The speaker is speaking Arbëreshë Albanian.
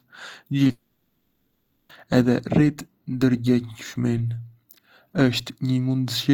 nxit edhe rrit ndërgjegjësimin. Është një mundësi